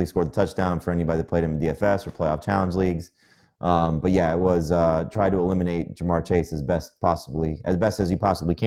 scored the touchdown for anybody that played him in DFS or playoff challenge leagues. Um, but yeah, it was uh, try to eliminate Ja'Marr Chase as best possibly as best as you possibly